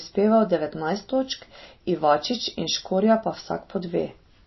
prispeval devetnajst točk, Ivačič in Škorja pa vsak po dve.